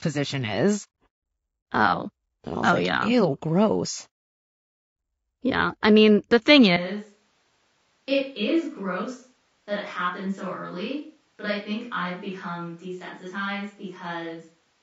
position is. Oh, and I was oh, like, yeah. ew, gross. Yeah. I mean, the thing is, it is gross that it happened so early, but I think I've become desensitized because